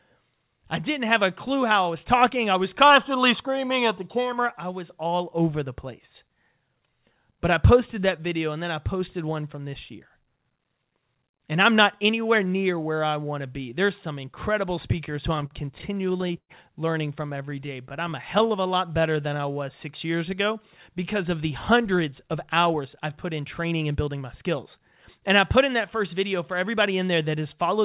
I didn't have a clue how I was talking. I was constantly screaming at the camera. I was all over the place. But I posted that video and then I posted one from this year. And I'm not anywhere near where I want to be. There's some incredible speakers who I'm continually learning from every day, but I'm a hell of a lot better than I was six years ago because of the hundreds of hours I've put in training and building my skills. And I put in that first video for everybody in there that has followed